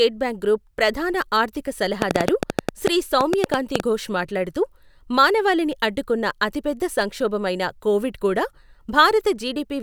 state bank group ప్రధాన ఆర్థిక సలహాదారు శ్రీ సౌమ్యకాంతి ఘోష్ మాట్లాడుతూ, మానవాళిని అడ్డుకున్న అతిపెద్ద సంక్షోభమైన కోవిడ్ కూడా, భారత జీడీపీ